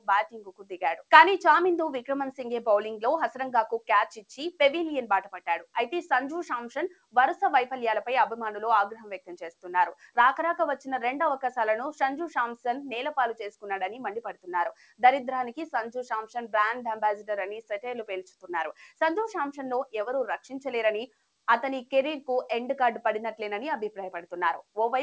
బ్యాటింగ్కు దిగాడు కానీ చామిందు విక్రమన్ సింగే బౌలింగ్లో హసరంగాకు క్యాచ్ ఇచ్చి పెవిలియన్ బాట పట్టాడు అయితే సంజు శాంసన్ వరుస వైఫల్యాలపై అభిమానులు ఆగ్రహం వ్యక్తం చేస్తున్నారు రాకరాక వచ్చిన రెండు అవకాశాలను సంజు శాంసన్ నేలపాలు చేసుకున్నాడని మండిపడుతున్నారు దరిద్రానికి సంజు శాంసన్ బ్రాండ్ అంబాసిడర్ అని సెటైర్లు పేల్చుతున్నారు సంజు శాంసన్ను ఎవరూ రక్షించలేరని అతని కెరీర్కు ఎండ్ కార్డు పడినట్లేనని అభిప్రాయపడుతున్నారు ఓవైపు